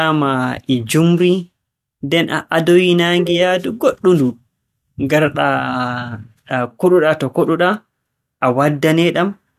e njuumri. Nden a - a adoyii naange yahdu goɗɗundu. Ngar-ɗaa koɗu-ɗaa to koɗu-ɗaa, a waddanee-ɗam.